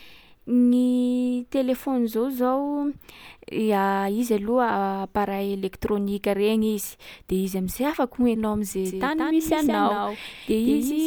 Gny téléphone zao zao, i izy aloha appareil elektrônika regny izy. De izy am’zay afaky entinao am’zay tany misy anao. De izy,